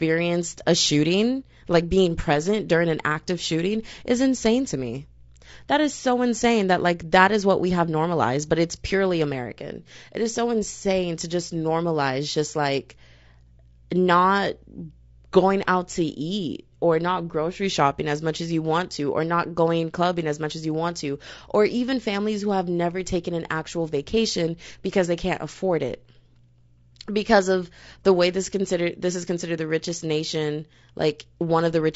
experienced a shooting, like being present during an active shooting, is insane to me. That is so insane that like that is what we have normalized, but it's purely American. It is so insane to just normalize just like not going out to eat or not grocery shopping as much as you want to, or not going clubbing as much as you want to, or even families who have never taken an actual vacation because they can't afford it because of the way this considered this is considered the richest nation like one of the richest